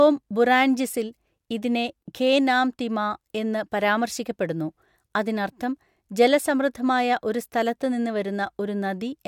ബുറാൻജിസിൽ, ഇതിനെ ഖേ നാം തി മാ എന്ന് പരാമർശിക്കപ്പെടുന്നു, അതിനർത്ഥം ജലസമൃദ്ധമായ ഒരു സ്ഥലത്ത് നിന്ന് വരുന്ന ഒരു നദി